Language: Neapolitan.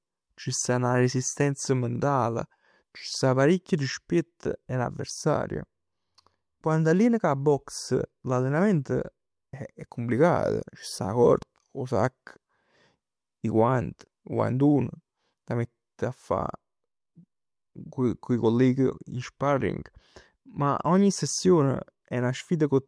c' sta 'na resistenza mentale. Ci sta parecchio rispett 'e l'avversario. Quann t'allien cu 'a boxe, l'allenamento è complicato. C' sta 'a corda, 'o sacco, 'e guant, 'e guantun. T' 'a mett 'a fa quei cu 'e colleghi 'o sparring. Ma ogni sessione è 'na sfida cu